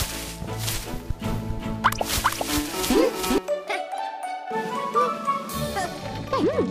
Hmm.